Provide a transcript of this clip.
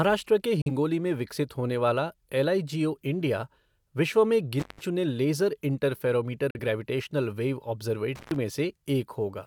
महाराष्ट्र के हिंगोली में विकसित होने वाला एलआईजीओ इंडिया, विश्व में गिने चुने laser interferometer gravitational wave observatory में से एक होगा।